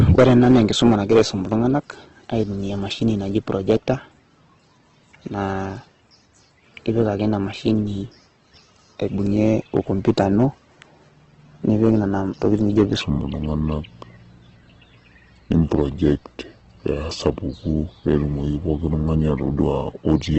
ore ena naa enkisuma nagirae aisum iltunganak aitumia emashini naji projector naa ipik ake ina mashini aibungie o computer ino nipik ina toki nijo pee iisum iltunganak ni project pee esapuku pee etumoki pooki tungani atodua otii